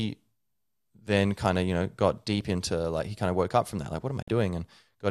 then kind of you know got deep into like he kind of woke up from that like what am I doing and got